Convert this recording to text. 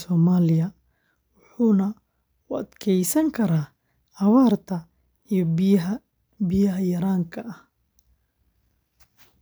Soomaaliya, wuxuuna u adkeysan karaa abaarta iyo biyaha yaraan, taas oo ka dhigaysa mid